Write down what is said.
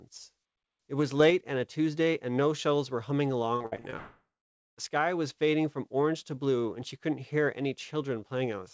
It was late and a Tuesday, and no shuttles were humming along right now. The sky was fading from orange to blue, and she couldn't hear any children playing